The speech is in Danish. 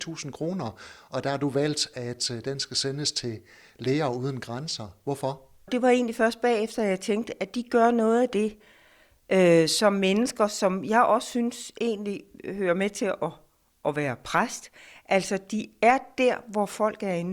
10.000 kroner, og der har du valgt, at øh, den skal sendes til Læger Uden Grænser. Hvorfor? Det var egentlig først bagefter, at jeg tænkte, at de gør noget af det øh, som mennesker, som jeg også synes egentlig hører med til at, at være præst. Altså, de er der, hvor folk er i